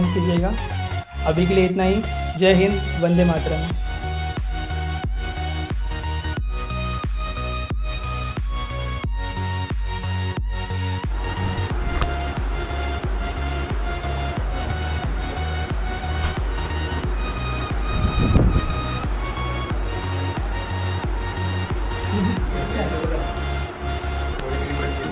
कीजिएगा अभी के लिए इतना ही जय हिंद वंदे मातरम